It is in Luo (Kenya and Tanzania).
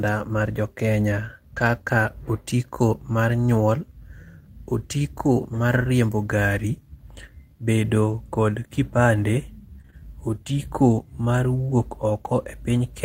mar jokenya kaka otiko mar nyuol, otiko mar riembo gari, bedo kod kipande, otiko mar wuok oko e piny